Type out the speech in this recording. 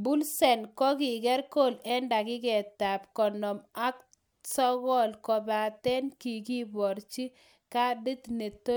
Poulsen kogiger gool en dakiket ab 59, kobaten kigiborchi kadit ne